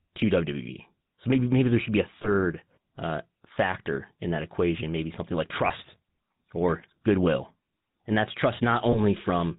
to WWE. So maybe maybe there should be a third uh, factor in that equation, maybe something like trust or goodwill. And that's trust not only from